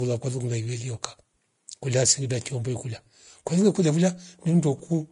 koli mlaivelia oka kulia segida chombo ikula kwaile kuliya vula ni mndoku